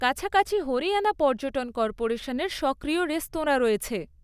কাছাকাছি হরিয়ানা পর্যটন কর্পোরেশনের সক্রিয় রেস্তোরাঁ রয়েছে।